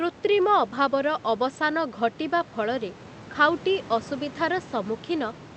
କୃୃତ୍ରିମ ଅଭାବର ଅବସାନ ଘଟିବା ଫଳରେ ଖାଉଟି ଅସୁବିଧାର ସମ୍ମୁଖୀନ